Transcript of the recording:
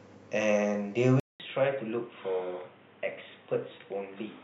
and they always try to look for experts only